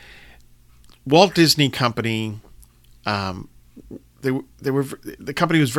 Walt Disney Company, um, they, they were the company was